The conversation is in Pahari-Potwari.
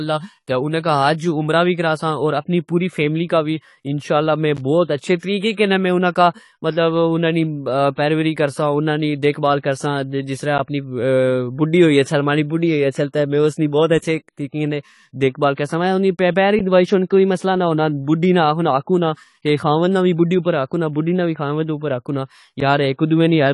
تہ انا کی حج عمرہ وی کراسا تہ اپنی پوری فیملی کا وی انشااللہ بوت اچھے طریقے کے میں انا کا مطلب انا نی پیروی کرسا انا نی دیکھ بال کرسا جسرہ اپنی بڈی ہوئی گچھہ ماڑی بڈی ہوئی گچہ میں اسنی بوت اچھے طریقے نی دیکھ بال کرسا میں اسنے پیر وی دبائی شوڑا کوئی مصلہ نا ہونا بڈی نا حق ہونا خاوند نا وی بڈی اپر حق ہونا یار اک دؤے نی ہیلپ